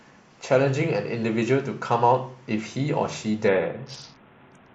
challenging an individual to 'come out' if he or she dares